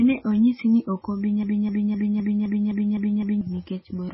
ne onyisi ni ok obi nikech bor